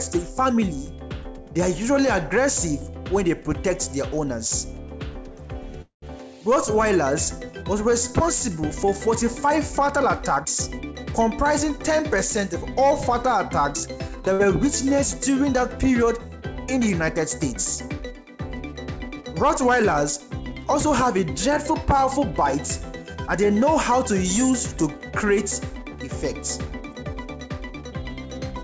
to a family, they are usually aggressive when they protect their owners. Rottweilers was responsible for 45 fatal attacks, comprising 10% of all fatal attacks that were witnessed during that period in the United States. Rottweilers also have a dreadful powerful bite and they know how to use to create effects.